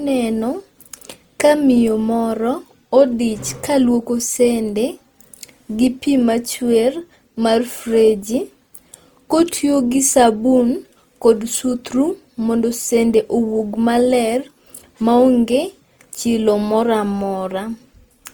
Aneno ka miyo moro odich kalwoko sende gi pi machwer mar freji kotiyo gi sabun kod suthru mondo sende owuog maler m aonge chilo mora mora.